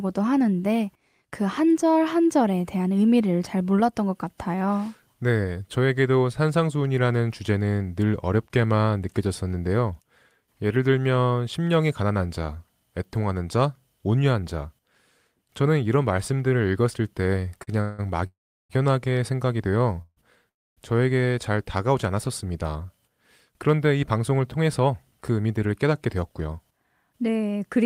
하는데, 그한절 한절에 대한 의미를 잘 몰랐던 것 같아요. 네, 저에게도 산상수훈이라는 주제는 늘 어렵게만 느껴졌었는데요. 예를 들면 심령이 가난한 자, 애통하는 자, 온유한 자. 저는 이런 말씀들을 읽었을 때 그냥 막연하게 생각이 되어 저에게 잘 다가오지 않았었습니다. 그런데 이 방송을 통해서 그 의미들을 깨닫게 되었고요. 네,